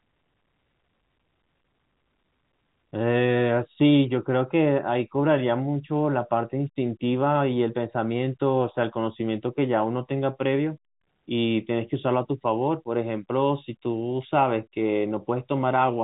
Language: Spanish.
Eh, sí, yo creo que ahí cobraría mucho la parte instintiva y el pensamiento, o sea, el conocimiento que ya uno tenga previo y tienes que usarlo a tu favor. Por ejemplo, si tú sabes que no puedes tomar agua